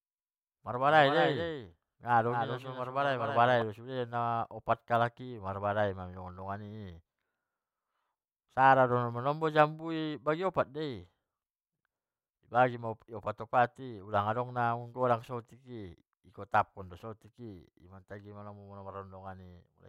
marbadai do i nadong naso marbadai i. marbadai do sude na opat kalai i, marbdai manaron i, sada do jambu i bagi opat manaron i, i bagi opat-opat manaron i, adong na ungodang saotik i, igotapkon do saotik i i. tagi do namardongan-dongan i